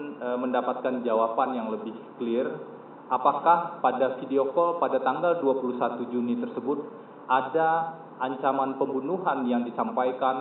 eh, mendapatkan jawaban yang lebih clear. Apakah pada video call pada tanggal 21 Juni tersebut ada ancaman pembunuhan yang disampaikan